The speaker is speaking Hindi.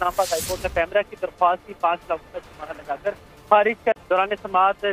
इस्लामाबाद हाईकोर्ट ने पैमरा की दरख्वास्त की पांच लाख रुपए जुर्माना लगाकर खारिज कर दौरान समाज